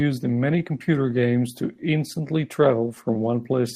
used in many computer games to instantly travel from one place